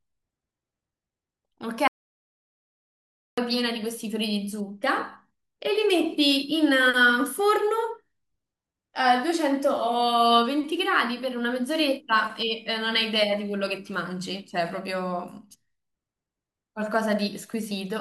Ok, poi piena di questi fiori di zucca e li metti in eh, forno a 220 gradi per una mezz'oretta e eh, non hai idea di quello che ti mangi, cioè proprio qualcosa di squisito.